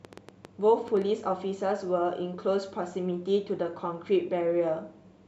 both police officers were in close proximity to the concrete barrier